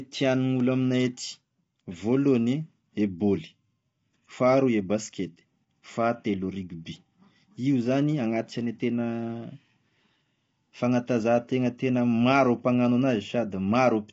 tiàgn'olo aminay aty, voalohany e bôly, faharoy e baskety, fahatelo rugby, io zany agnatisany tena fagnatanzahatena tena maro e mpagnano an'azy sady maro